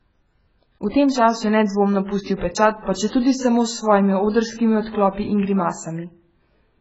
V tem času je nedvomno pustil pečat, pa četudi samo s svojimi odrskimi odklopi in grimasami.